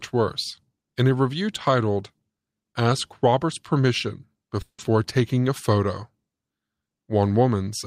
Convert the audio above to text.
worse. In a review titled, Ask Robert's Permission Before Taking a Photo, one woman